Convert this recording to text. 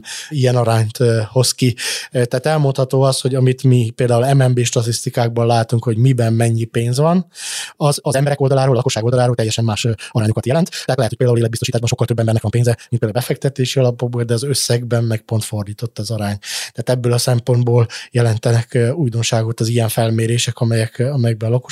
ilyen arányt hoz ki. Tehát elmondható az, hogy amit mi például MNB statisztikákban látunk, hogy miben mennyi pénz van, az az emberek oldaláról, a lakosság oldaláról teljesen más arányokat jelent. Tehát lehet, hogy például életbiztosításban sokkal több embernek van pénze, mint például befektetési alapokból, de az összegben meg pont fordított az arány. Tehát ebből a szempontból jelentenek újdonságot az ilyen felmérések, amelyek, amelyekben a